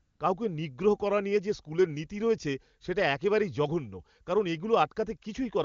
কাউকে নিগ্রহ করা নিয়ে যে স্কুলের নীতি রয়েছে সেটা একেবারেই জঘন্য কারণ এগুলো আটকাতে কিছুই করা